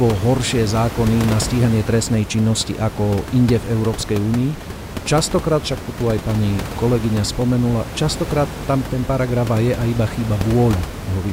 horšie zákony na stíhanie trestnej činnosti ako inde v Európskej únii. Častokrát, však to tu aj pani kolegyňa spomenula, častokrát tam ten paragraf je a iba chýba vôľa ho